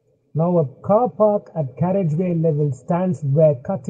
Now a car park, at carriageway level, stands where the cutting